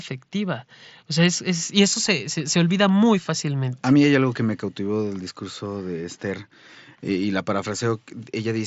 afectiva efectiva. O sea, es, es, y eso se, se, se, olvida muy fácilmente. A mí hay algo que me cautivó del discurso de Esther eh, y la parafraseo. Ella